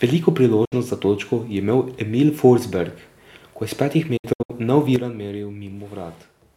Veliko priložnost za točko je imel Emil Forsberg, ko je s petih metrov neoviran meril mimo vrat.